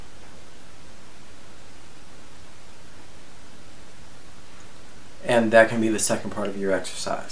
And that can be the second part of your exercise.